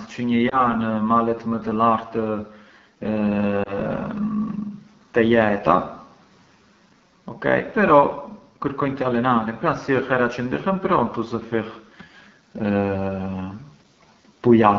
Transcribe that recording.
çë ngë jan malet më të lartë te jeta, ok, però kërkonj të allenarem, pran si ë hera çë ndihem prontu zë fill pujatën